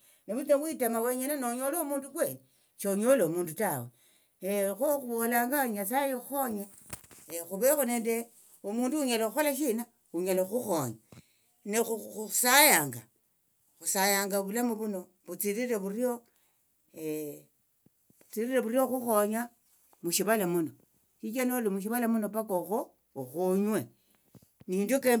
nevutsa witema wenyena nonyole omundu kweli shonyola kho khuvolanga nyasaye ikhukhonye khuvekho nende omundu onyala okhukhola shina hunyala okhukhonya nekhusayanga khusayanga ovulamu vuno vutsirire vurio okhukhonya mushivala muno shichira noli mushivala muno paka okho okhonywe nendio